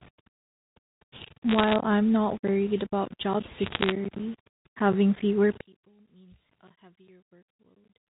While I am not worried about job security, having fewer people means a heavier workload.